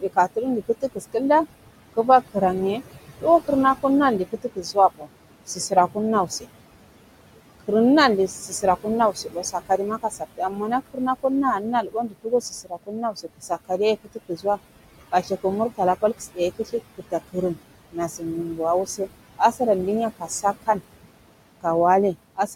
katurndi kutu kuskulda kuba kuranye to kurna konnade kutuzuwa sisira kannantse kurannal sisira kunnanse sakane ma kasaftin amanakurma konna togo sisira kumma sakode kutu kuzawa gasheko murltala pal kutse kushik kuta kurma nashum minya wuse asadan ndenyaka sakan kawale